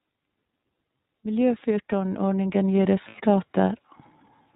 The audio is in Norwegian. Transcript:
Miljøfyrtårn-ordningen gir resultater.